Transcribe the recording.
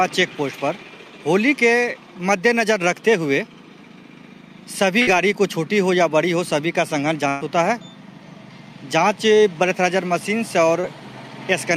check post पर होली के मद्देनज़र रखते हुए सभी गाड़ी को छोटी हो या बड़ी हो सभी का संघन जांच होता है जांच बरथराजर मशीन से और स्कैनर